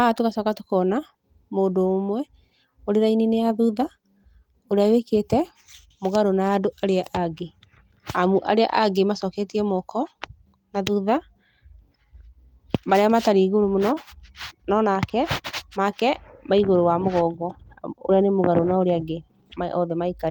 Haha tũgacoka tũkona mũndũ ũmwe ũrĩ raini-inĩ ya thutha, ũrĩa wĩkĩte mũgarũ na andũ arĩa angĩ amu arĩa angĩ macoketie moko na thutha, marĩa matarĩ igũrũ mũno, no nake make me igũrũ wa mũgongo ũrĩa nĩ mũgarũ na ũrĩa arĩa angĩ othe